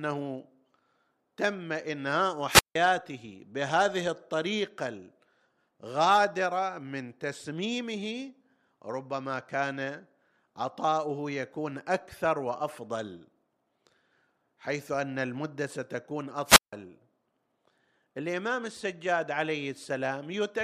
انه تم انهاء حياته بهذه الطريقه الغادره من تسميمه ربما كان عطاؤه يكون اكثر وافضل حيث ان المده ستكون اطول الامام السجاد عليه السلام